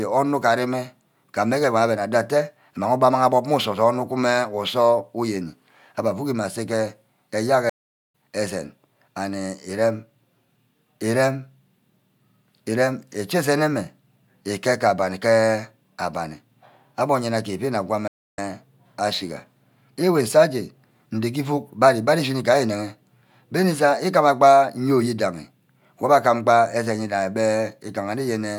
onor ugari mme. ugameh wor abbe ador wor atte mmang uba agbob mme usoh. ye anor wen mme usoh uyene. abbe auume ase ke ayack esen and erem. erem. erem eche esen eme uket ke abaní. íket kee abani. ke abani. abe oyina ke evivai nna gwan achiga. iwe sa aje ndege îuug mbere-mbere ari-shineh ineghe. bene igama gba iyoni wídahe mme abe agam gba esen uwídahe ígane yene